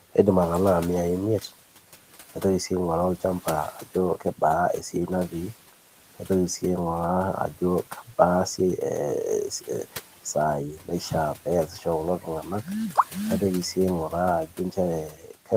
kadim atalaa imiyai imiet naitoki sii angoru olchamba ajo kanyioo natii naitoki sii ainguraa ajo kebaa isai nasisho kulo tunganak, naitoki sii angura ajo